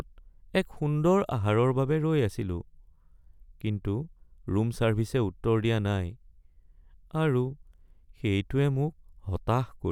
ৰূমত এক সুন্দৰ আহাৰৰ বাবে ৰৈ আছিলো, কিন্তু ৰূম ছাৰ্ভিছে উত্তৰ দিয়া নাই আৰু সেইটোৱে মোক হতাশ